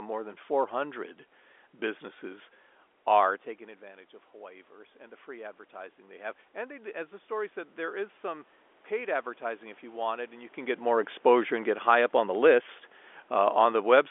more than 400 businesses are taking advantage of Hawaiiverse and the free advertising they have. And they, as the story said, there is some paid advertising if you wanted, and you can get more exposure and get high up on the list uh, on the website.